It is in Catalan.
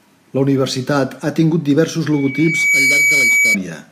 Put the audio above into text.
La universitat ha tingut diversos logotips al llarg de la història,